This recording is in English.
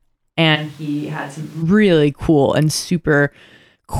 and he had some really cool and super